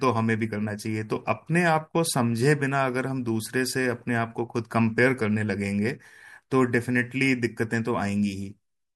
तो हमें भी करना चाहिए तो अपने आप को समझे बिना अगर हम दूसरे से अपने आप को खुद कंपेयर करने लगेंगे तो डेफिनेटली दिक्कतें तो आएंगी ही